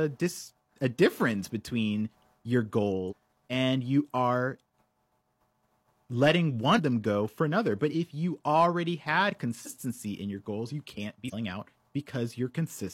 dis a difference between your goals and you are letting one them go for another. But if you already had consistency in your goals, you can't be selling out because you're consistent